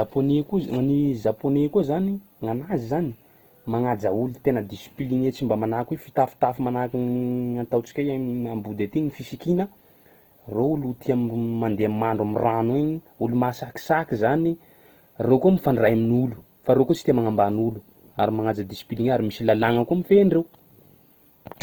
japonais ko za-nany japonais ko zany nanazy zany magnaja olo tena discipliné tsy mba manao koa fitafitafy manahikiny ataotsika hoe ambody aty ny fisikina ro olo tia mandeh mandro amin'ny rano igny olo mahasakisaky zany reo koa mifandray amin'olo fa ro koa tsy tia magnamban'olo ary magnaja disiply ary misy lalagnà koa mifehy andreo